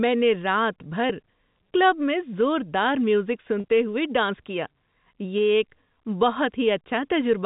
میں نے رات بھر کلب میں زوردار میوزک سنتے ہوئے ڈانس کیا۔ یہ ایک بہت ہی اچھا تجربہ